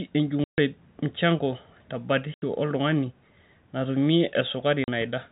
enjung'ore muchango tebatisho oltung'ani natumie esukari naida.